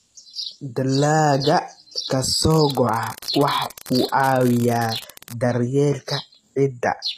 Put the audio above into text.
Dalagga ka soo go'a waxa uu caawiyaa daryeelka ciidda.